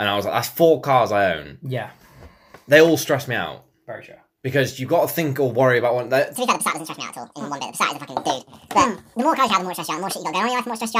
and I was like, that's four cars I own. Yeah. They all stress me out. Very sure because you've got to think or worry about one. That, to be fair, the Passat doesn't stress me out at all in mm. one bit. The Passat is a fucking dude. But mm. the more cars you have, the more it stresses you out. The more shit you got going on in your life, the more it stresses you